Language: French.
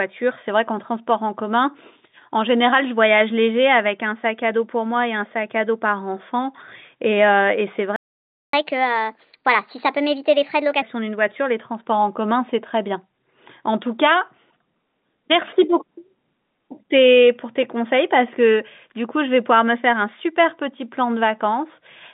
voiture. C'est vrai qu'en transport en commun, en général, je voyage léger avec un sac à dos pour moi et un sac à dos par enfant. Et, euh, et c'est vrai que euh, voilà, si ça peut m'éviter les frais de location d'une voiture, les transports en commun, c'est très bien. En tout cas, merci pour tes, pour tes conseils parce que du coup, je vais pouvoir me faire un super petit plan de vacances